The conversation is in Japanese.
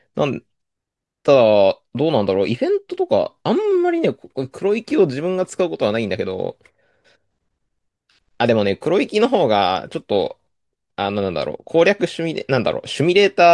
なん、ただ、どうなんだろう、イベントとか、あんまりね、ここ黒域を自分が使うことはないんだけど、あ、でもね、黒域の方が、ちょっと、あの、なんだろう、攻略シミュレ、なんだろう、シミュレータ